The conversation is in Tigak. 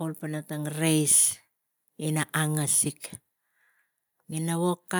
pana tang reis ina angasik iri wok